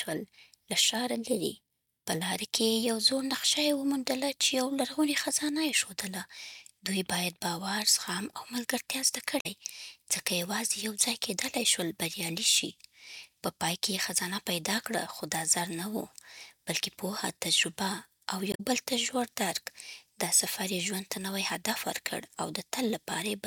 شول، له ښاره لرې، په لاره کې یې یو زوړ نقشه‌یې وموندله چې یو لرغونی خزانه ښودله. دوی باید باور، زغم او ملګرتیا زده کړي وای، ځکه یوازې یو ځای کېدلی شول بریالي شي. په پای کې‌یې خزانه پیدا کړه؛ خو دا زر نه وو، بلکې پوهه، تجربه، او بل ته ژور درک. دا سفر‌یې ژوند ته نوی هدف ورکړ، او د تل لپاره‌یې